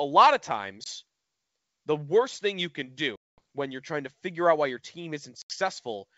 a lot of times the worst thing you can do when you're trying to figure out why your team isn't successful